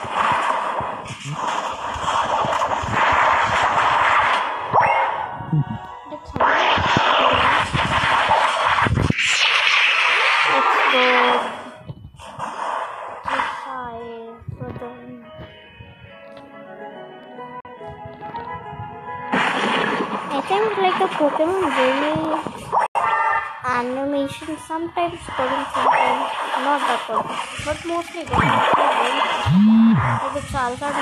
Mm-hmm. do really animation sometimes golden sometimes not that golden but mostly golden like the charizard